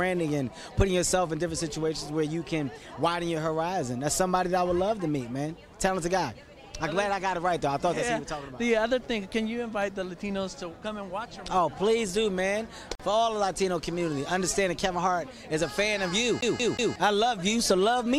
branding and putting yourself in different situations where you can widen your horizon. That's somebody that I would love to meet, man. Talented guy. I'm glad I got it right though. I thought yeah. that's what you were talking about. The other thing, can you invite the Latinos to come and watch? Oh, please do, man. For all the Latino community, understand that Kevin Hart is a fan of you. I love you, so love me